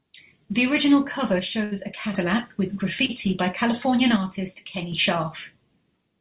The original cover shows a Cadillac with graffiti by Californian artist Kenny Scharf.